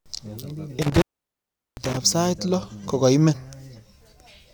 sait loo kogaimen